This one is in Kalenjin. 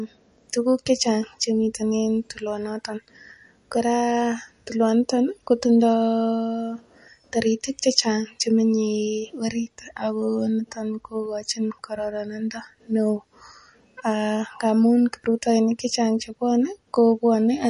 tuguk che chang chemiten en tulwonoto. Kora tulwonito kotindo taritik chechang che menye orit ago niton kogochin kororonindo neo ngamun kiprutoinik chechang che bwone, kobwone